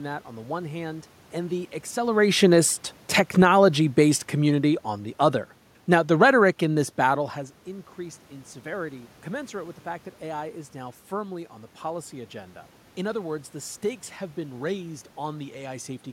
that, on the one hand, and the accelerationist technology based community on the other. Now, the rhetoric in this battle has increased in severity, commensurate with the fact that AI is now firmly on the policy agenda. In other words, the stakes have been raised on the AI safety